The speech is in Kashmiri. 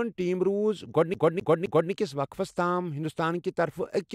ٹیٖم روٗز گۄڈنِکِس وَقفَس تام ہِنٛدُستانکہِ طرفہٕ أکِس